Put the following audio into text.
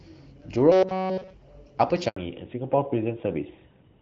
Jurong Pier Upper Changi and Singapore Prison Service